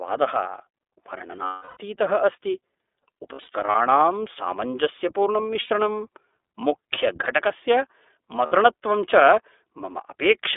स्वादः वर्णनातीतः अस्ति, उपस्कराणां सामञ्जस्यपूर्णं मिश्रणं, मुख्यघटकस्य मसृणत्वं च मम अपेक्षाम्